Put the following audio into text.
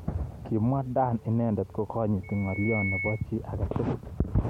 Kimwa Dan inendet kokonyiti ngalyo nebo chi age tugul.